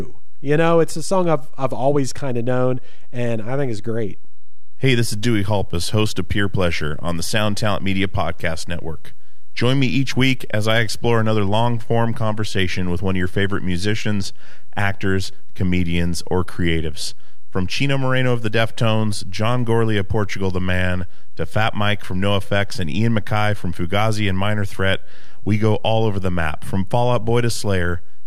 you know, it's a song I've I've always kind of known, and I think it's great. Hey, this is Dewey Halpus, host of Peer Pleasure on the Sound Talent Media Podcast Network. Join me each week as I explore another long form conversation with one of your favorite musicians, actors, comedians, or creatives. From Chino Moreno of the Deftones, John Gourley of Portugal the Man, to Fat Mike from NoFX and Ian MacKaye from Fugazi and Minor Threat, we go all over the map. From Fall Out Boy to Slayer,